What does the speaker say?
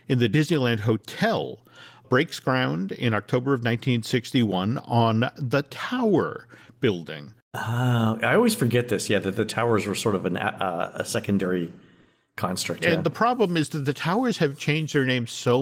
in the Disneyland Hotel, breaks ground in October of 1961 on the Tower building. Uh, I always forget this, yeah, that the towers were sort of an, uh, a secondary construct. And yeah. the problem is that the towers have changed their names so